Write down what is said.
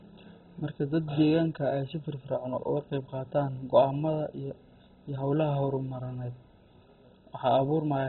Marka dadka deegaanka ay si firfircoon uga qaybqaataan go'aamada iyo hawlaha horumarineed, waxaa abuurmaya